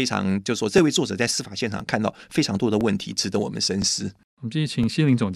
常，就说这位作者在司法现场看到非常多的问题，值得我们深思。我们继续请心灵总